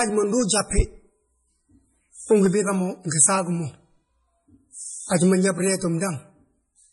ndu ujabi, ugi biiŧa mo bgi saag mo, haji ma nyaa breeti mdaŋ,